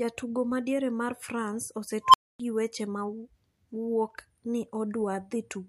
Jatugo madiere mar France osetudi gi weche ma wuok ni odwa dhi tugo